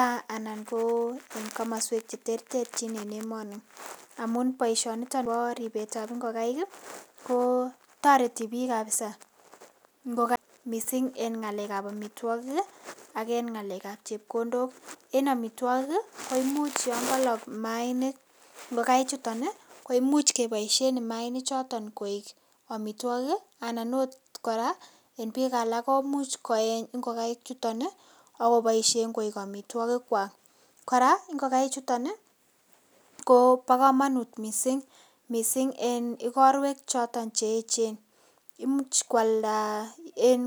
gaa anan ko en komoswek cheterterchin en emoni amun boishoniton nibo ribetab ingokaik kii ko toreti bik kabisa ingokaik missing en ngalek ab omitwokik kii ak en ngalekab chepkondok En omitwokik kii ko imuch yon kolok imainik ingokaik chuton nii ko imuch keboishen imainik choton koik omitwokik kii anan ot Koraa en bik alak komuch koyeny ingokaik chuton nii ak koboishen koik omitwokik kwak. Koraa ingokaik chuton nii ko bo komonut missing missing en igorwek choton che yeche imuch kwalda